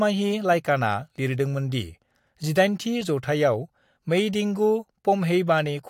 सनमाही लाइकानआ लिरदोंमोन दि जिदाइनथि जौथाइयाव मेइडिंगु पम्हेइबानि